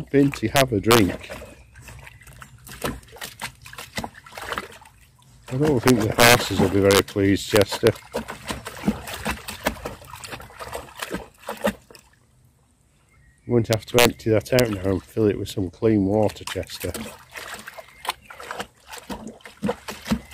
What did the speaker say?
in to have a drink. I don't think the horses will be very pleased, Chester. I'm going to have to empty that out now and fill it with some clean water, Chester.